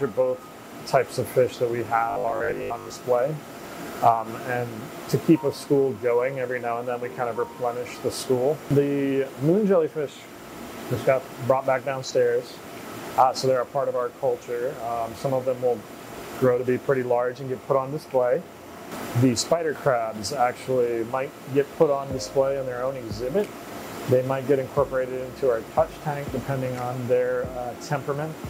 are both types of fish that we have already on display. Um, and to keep a school going, every now and then we kind of replenish the school. The moon jellyfish just got brought back downstairs, uh, so they're a part of our culture. Um, some of them will grow to be pretty large and get put on display. The spider crabs actually might get put on display in their own exhibit. They might get incorporated into our touch tank depending on their uh, temperament.